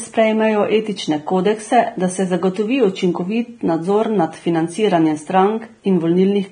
sprejmejo etične kodekse, da se zagotovi učinkovit nadzor nad financiranjem strank in volilnih